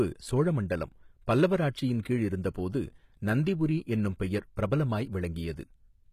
சோழ மண்டலம் பல்லவர் ஆட்சியின் கீழ் இருந்த போது நந்திபுரி என்னும் பெயர் பிரபலமாய் விளங்கியது.